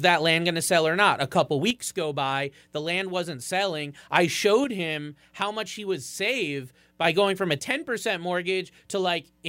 that land going to sell or not? A couple weeks go by. The land wasn't selling. I showed him how much he would save by going from a 10% mortgage to like, in